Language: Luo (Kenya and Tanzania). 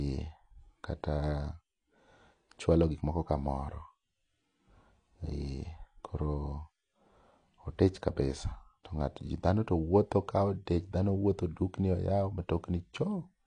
ee kata chwalo gik moko kamoro. Ee koro odich kabisa, to dhano to wuotho ka odich dhano wuotho dukni oyaw matokni cho.